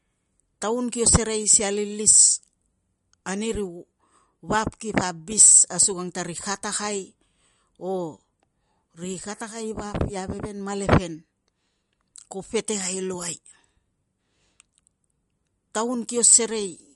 Taun kio serei si alis ani ri vap kipo skkipo abis asuakang ta ri katakai, o ri katakai vap i aiveven malapen ko petekai luai, taun kio serei